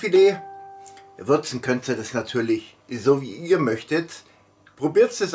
würzen könnt ihr das natürlich so wie ihr möchtet. Probiert es